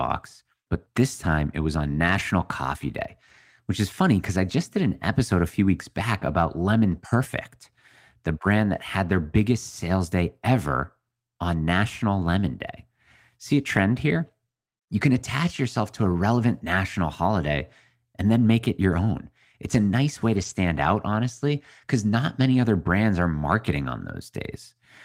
inbox. But this time, it was on National Coffee Day, which is funny because I just did an episode a few weeks back about Lemon Perfect, the brand that had their biggest sales day ever on National Lemon Day. See a trend here? You can attach yourself to a relevant national holiday and then make it your own. It's a nice way to stand out, honestly, because not many other brands are marketing on those days.